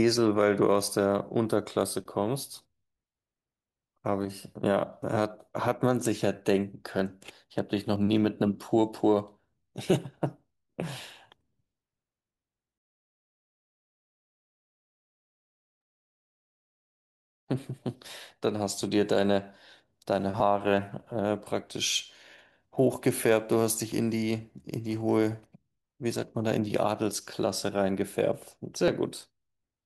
Esel, weil du aus der Unterklasse kommst. Habe ich, ja, hat, hat man sich ja denken können. Ich habe dich noch nie mit einem Purpur. Dann hast du dir deine, deine Haare äh, praktisch hochgefärbt. Du hast dich in die, in die hohe, wie sagt man da, in die Adelsklasse reingefärbt. Sehr gut.